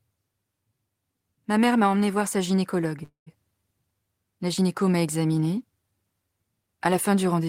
Ma mère m'a emmenée voir sa gynécologue. La gynéco m'a examinée. À la fin du